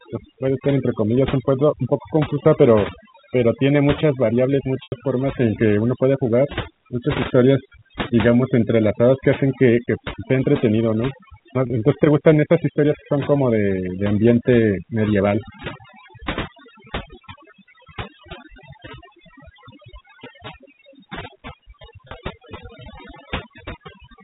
pues puede ser entre comillas un poco, un poco confusa, pero, pero tiene muchas variables, muchas formas en que uno puede jugar, muchas historias, digamos, entrelazadas que hacen que, que sea entretenido, ¿no? Ah, Entonces, ¿te gustan esas historias que son como de, de ambiente medieval?